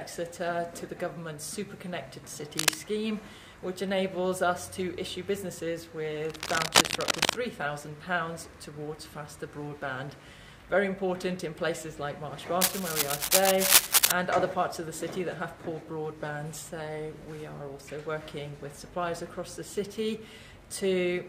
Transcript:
Exeter, to the government's Super Connected City scheme which enables us to issue businesses with vouchers for up to £3,000 towards faster broadband. Very important in places like Marsh Barton where we are today and other parts of the city that have poor broadband. So we are also working with suppliers across the city to